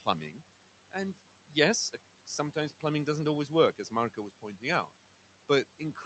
plumbing. And yes, a sometimes plumbing doesn't always work, as Marco was pointing out. But